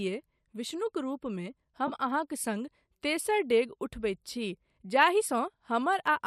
प्रिये, विष्णुक रूपमे हम अहाँक सङ्ग तेसर डेग उठबैत छी जाहिसँ हमर आ